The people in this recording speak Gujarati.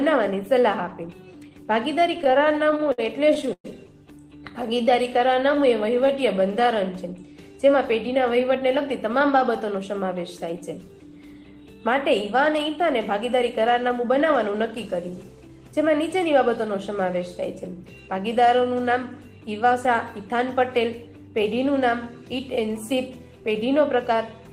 બનાવવાની સલાહ આપી ભાગીદારી કરારનામું એટલે શું ભાગીદારી કરારનામું એ વહીવટીય બંધારણ છે જેમાં પેઢીના વહીવટને લગતી તમામ બાબતોનો સમાવેશ થાય છે માટે ઈવા અને ઈથાને ભાગીદારી કરારનામું બનાવવાનું નક્કી કર્યું જેમાં નીચેની બાબતોનો સમાવેશ થાય છે ભાગીદારોનું નામ ઇવાસા ઇથાન પટેલ પેઢીનું નામ ઇટ એન્ડ સીટ પેઢીનો પ્રકાર